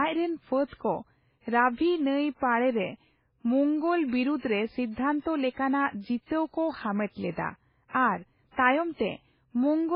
ᱟᱡ ᱨᱮᱱ ᱯᱷᱟᱹᱫᱽ ᱠᱚ ᱨᱟᱵᱷᱤ ᱱᱟᱹᱭ ᱯᱟᱲᱨᱮ ᱢᱳᱝᱜᱳᱞ ᱵᱤᱨᱩᱫᱽ ᱨᱮ ᱥᱤᱫᱽᱫᱷᱟᱱᱛᱚ ᱞᱮᱠᱟᱱᱟᱜ ᱡᱤᱛᱟᱹᱣ ᱠᱚ ᱦᱟᱢᱮᱴ ᱞᱮᱫᱟ ᱟᱨ ᱛᱟᱭᱚᱢ ᱛᱮ ᱢᱳᱝᱜᱚᱞ